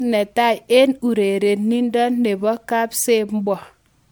netai eng urerindo nebo kipsebwo